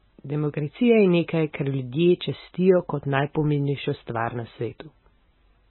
Demokracija je nekaj, kar ljudje častijo kot najpomembnejšo stvar na svetu.